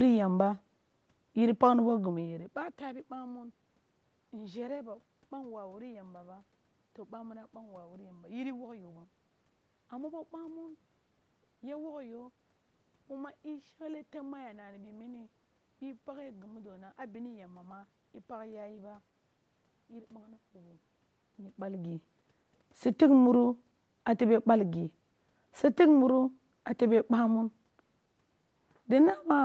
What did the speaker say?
wuri yamba yiri pakn na bog imu yerri ba tabi bamun nzhere ba bang wuho a wuri yam b aba, to bamun ya bang wubo a wuri yamba yiri wougyo ba, amma bo bamun ya woghgo kuma i shagle teb ma yana nani bi mini bi pakhe gi mu do na a bini yamba ma, l pakh yayi ba, yiri bargna wubo yi balgi si tigh muru a tebe malgi, si tigh muru a tobe bamun, idn nab